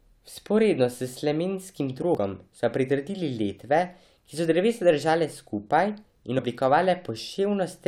Vzporedno s slemenskim drogom so pritrdili letve, ki so drevesa držale skupaj in oblikovale poševno